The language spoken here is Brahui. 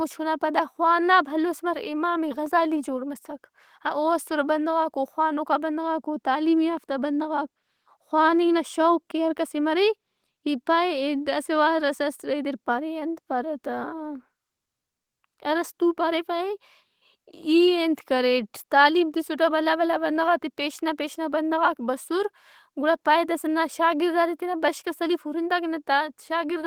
چُنا پدائے خوانا بھلوس مس امام غزالی جوڑ مسک۔ ہاں او اسُّرہ بندغاک او خوانوکا بندغاک، تعلیم یافتہ بندغاک۔ خوانِنگ نا شوق کہ ہر کس ئے مرے۔ ی- پائہہ اسہ وارس ئس اس۔ اے دیر پارے اے انت پارہ تہ ارسطو پارے پائہہ ای انت کریٹ تعلیم تِسٹہ بھلا بھلا بندغات ئے پیشن نا پیشن نا بندغاک بسر گڑا پائہہ داسا نا شاگردات ئے تینا بش کہ سلیف ہُرِن تا کہ نا دا شاگردات